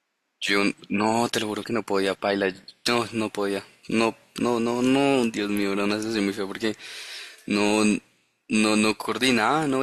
Yo, no, te lo juro que no podía, paila. No, no podía. No, no, no, no, Dios mío, era una sensación muy fea porque No, no, no coordinaba, ¿no?